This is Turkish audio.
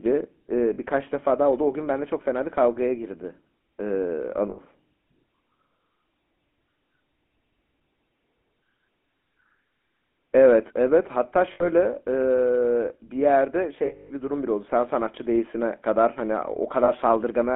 gibi e, birkaç defa daha oldu. O gün benimle çok fena bir kavgaya girdi e, Anıl. Evet, evet. Hatta şöyle e, bir yerde şey gibi bir durum bile oldu. Sen sanatçı değilsine kadar hani o kadar saldırgana